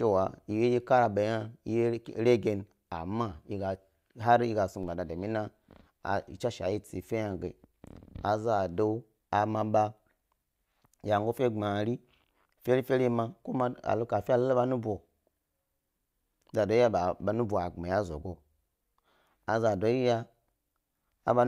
cewa yi dye ye ndye kara ɓa hna yi ye regen amma har yi gas nu domin tswashe wo yi tsi efe hnage azado a ma ba wyengo fe gbmari fe fere dye ma, kafi a lo la ɓa nubo, zado iya ba nubo a gma e zogo, a za do iya,